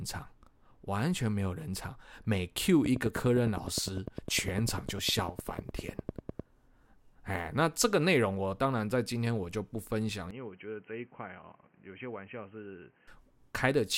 场，完全没有人场。每 Q 一个科任老师，全场就笑翻天。哎，那这个内容我当然在今天我就不分享，因为我觉得这一块啊，有些玩笑是开得